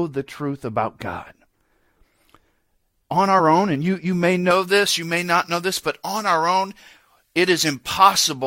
the truth about God. On our own, and you, you may know this, you may not know this, but on our own, it is impossible